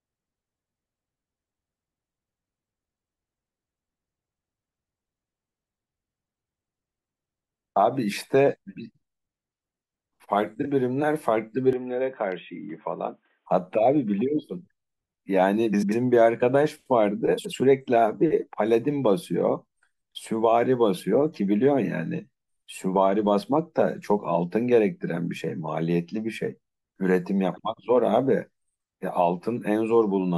Abi işte farklı birimler farklı birimlere karşı iyi falan. Hatta abi biliyorsun yani bizim bir arkadaş vardı sürekli abi paladin basıyor, süvari basıyor ki biliyorsun yani süvari basmak da çok altın gerektiren bir şey, maliyetli bir şey. Üretim yapmak zor abi. Ya altın en zor bulunan